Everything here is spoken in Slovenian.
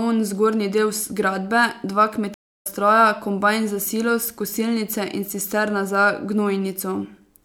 poln zgornji del zgradbe, dva kmetijska stroja, kombajn za silos, kosilnice in cisterna za gnojnico.